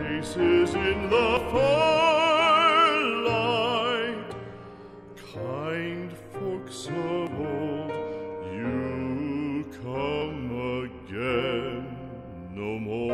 faces in the firelight.